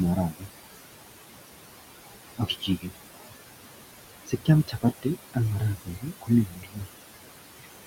akakichiket sikiam chapati ak marakwek Komi konyil aeng